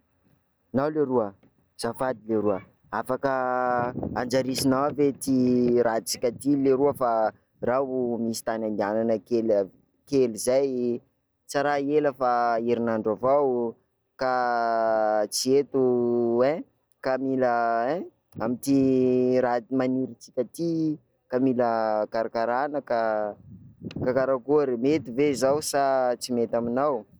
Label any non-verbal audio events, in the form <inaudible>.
Nao leroa, azafady leroa, afaka <hesitation> anjarisinao ve ty rahantsika ty leroa fa r'aho misy tany andehanana kely- kely zay, tsa raha ela fa herinandro avao, ka <hesitation> tsy eto hein ka mila hein amin'ity raha manirintsika ty ka mila karakarana ka- ka karakory mety ve izao sa tsy mety aminao.